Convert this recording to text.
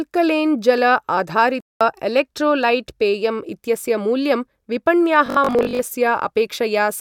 alkaline जल आधारित electrolyte पेयम् इत्यस्य मूल्यं विपण्याः मूल्यस्य अपेक्षया